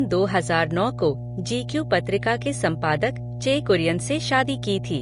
दो हजार नौ को जी क्यू पत्रिका के संपादक चे कुरियन से शादी की थी।